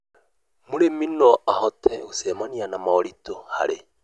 Mũrĩmi no ahote gũcemania na moritũ harĩ